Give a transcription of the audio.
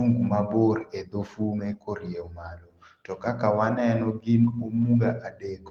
tung mabor edho fume korieyo malo to kaka waneno gin omuga adek